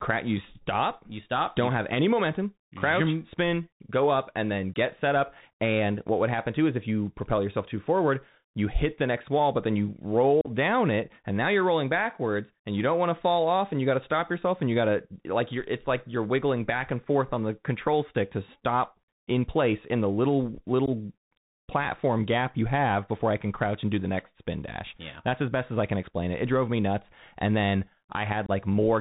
crack, you stop. You stop. Don't have any momentum. Crouch, Zoom. spin, go up, and then get set up. And what would happen too is if you propel yourself too forward, you hit the next wall, but then you roll down it, and now you're rolling backwards, and you don't want to fall off, and you got to stop yourself, and you got to like you're it's like you're wiggling back and forth on the control stick to stop in place in the little little platform gap you have before I can crouch and do the next spin dash. Yeah. That's as best as I can explain it. It drove me nuts. And then I had like more